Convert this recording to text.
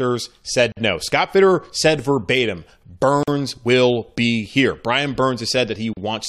Panthers said no. Scott Fitter said verbatim, Burns will be here. Brian Burns has said that he wants